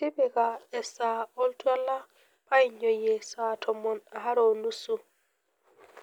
tipika esaa oltuala painyoyie saa tomon aare onusu